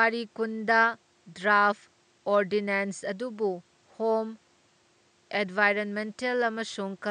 ꯀꯨꯟꯗ, draft ordinance ꯑꯗꯨꯕꯨ home, environmental ꯑꯃꯁꯨꯡ